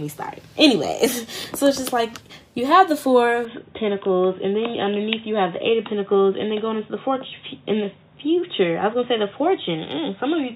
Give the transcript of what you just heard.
me started. Anyways, so it's just like you have the four of pentacles and then underneath you have the eight of pentacles and then going into the fortune in the future. I was going to say the fortune. Mm, some of you